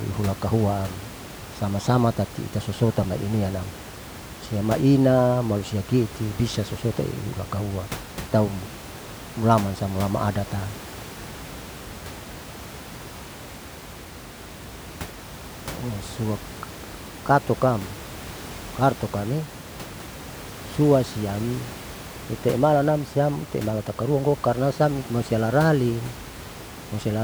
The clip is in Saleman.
ihula kahuaam sama sama tati sosotan mainian siam maina malusia ki'iti pisasosota lakahua tau mulaman sama adatam suakatokam, kartokame sua siam itaemalnam siam itaeloitakaruan gokarna am imalusia laralin, malusia